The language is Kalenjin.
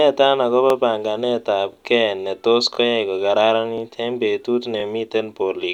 Iinetan agoboo panganetab ke ne tos' koyai kogararanit eng' betut nemiten boolik